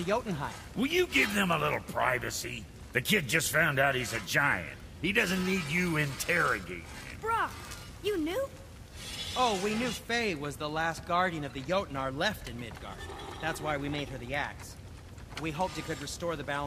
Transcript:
Jotunheim? Will you give them a little privacy? The kid just found out he's a giant. He doesn't need you interrogating Brok, you knew? Oh, we knew Faye was the last guardian of the Jotnar left in Midgard. That's why we made her the axe. We hoped it could restore the balance